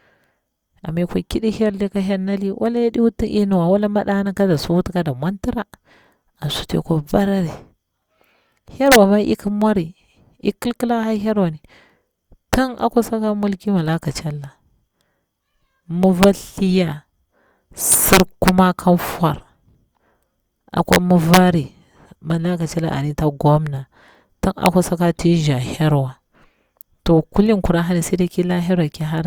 Amma taka kidi hyel dai ka hyel nali wala yaɗi wuti iynuwa wala madana kade si wuta kada mwantira, ab suti yakwa barari. Herwa ma ik mwari i kil kila a horwa ni, thn akwa aka mulki wala kachallah mofa thliya surkumar kafwar, akwa mofari, mak kachallah ani ta bwarch akwa saka ti nzaa herwa, to kulin kura hani sai dai kila herwa ki hara